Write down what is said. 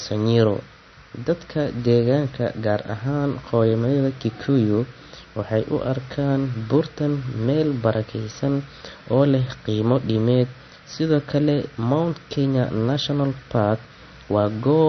Nyiro. Dadka deegaanka, gaar ahaan qoomiyadda Kikuyu, waxay u arkaan buurta meel barakeysan oo leh qiimo diimeed. Sidoo kale, Mount Kenya National Park waa goob